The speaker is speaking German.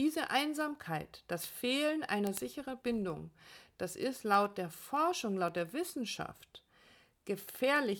diese Einsamkeit, das Fehlen einer sicheren Bindung, das ist laut der Forschung, laut der Wissenschaft gefährlicher